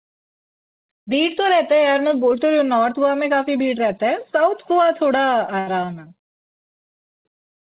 भीड़ तो रहता है यार, मैं बोल तो रही हूँ, नॉर्थ गोवा में काफ़ी भीड़ रहता है। साउथ गोवा थोड़ा आराम है।